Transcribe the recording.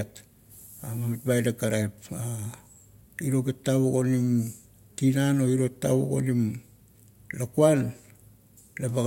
ma mitmai-dang karaip. Iro gat tavuk onim tinan o iro tavuk onim lakuan, leba